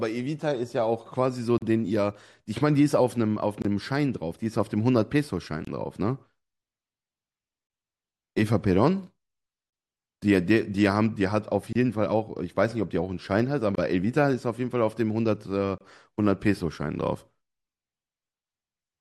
Evita ist ja auch quasi so den ihr, ich meine, die ist auf einem auf einem Schein drauf, die ist auf dem 100-Peso-Schein drauf, ne? Eva Perón, die, die, die haben, die hat auf jeden Fall auch, ich weiß nicht, ob die auch einen Schein hat, aber Evita ist auf jeden Fall auf dem 100, äh, 100-Peso-Schein drauf.